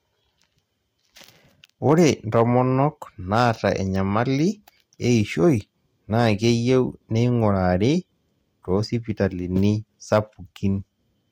ore ntomonok naata enyamali eishoi naa keyieu neing'urari too sipitalini sapukin.